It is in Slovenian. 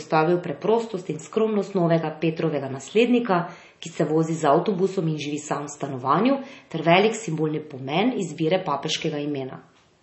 izpostavil preprostost in skromnost novega Petrovega naslednika, ki se vozi z avtobusom in živi sam v stanovanju, ter velik simbolni pomen izbire papeškega imena.